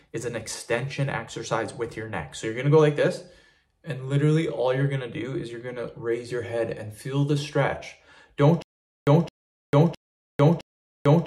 is an extension exercise with your neck. So you're gonna go like this and literally all you're gonna do is you're gonna raise your head and feel the stretch. Don't